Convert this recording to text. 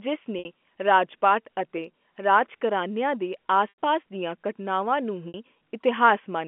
ਜਿਸ ਨੇ ਰਾਜਪਾਠ ਅਤੇ ਰਾਜਘਰਾਨਿਆਂ ਦੇ ਆਸਪਾਸ ਦੀਆਂ ਘਟਨਾਵਾਂ ਨੂੰ ਹੀ ਇਤਿਹਾਸ ਮੰਨ